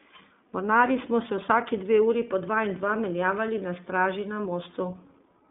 Mornarji smo se vsaki dve uri po dva in dva menjavali na straži na mostu.